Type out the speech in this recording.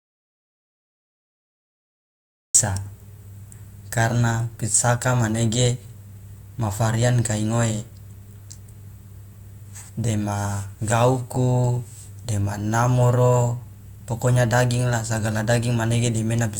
pitza karna pitzaka manege ma varian kai ngoe dema gauku dema namoro pokonya dagingla sagala daging manege demena